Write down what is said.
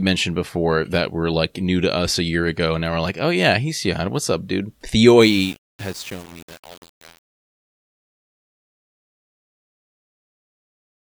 mentioned before that were like new to us a year ago, and now we're like, oh yeah, Hesiod, what's up, dude? Theoi has shown me that all those guys, and then going into the uh, Ovid, Virgil, Cicero,